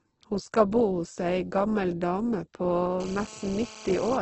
Hun skal bo hos ei gammel dame på nesten nitti